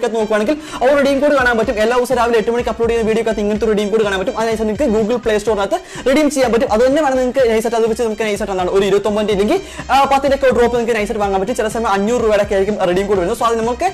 നോക്കുകയാണെങ്കിൽ ആ redeem code കാണാൻ പറ്റും എല്ലാ ദിവസവും രാവിലെ എട്ട് മണിക്ക് അപ്ലോഡ് ചെയ്യുന്ന വീഡിയോക്കകത്ത് ഇങ്ങനത്തെ റെഡീം കോഡ് കാണാൻ പറ്റും അതിനനുസരിച്ച് നിങ്ങൾക്ക് ഗൂഗിൾ പ്ലേ സ്റ്റോറിനകത്ത് റെഡീം ചെയ്യാൻ പറ്റും അത് തന്നെ വേണം നിങ്ങൾക്ക് നൈസായിട്ട് അത് വെച്ച് നമുക്ക് നൈസായിട്ട് എന്താണ് ഒരു ഇരുപത്തൊമ്പതിൻ്റെ ഇല്ലെങ്കിൽ പത്തിൻ്റെയൊക്കെ ഡ്രോപ്പ് നിങ്ങൾക്ക് നൈസായിട്ട് വാങ്ങാൻ പറ്റും ചില സമയം അഞ്ഞൂറ് രൂപയുടെയൊക്കെ ആയിരിക്കും റെഡീം കോഡ് വരുന്നത് സോ അത് നമുക്ക്